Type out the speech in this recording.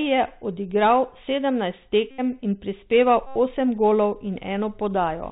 je odigral sedemnajst tekem in prispeval osem golov in eno podajo.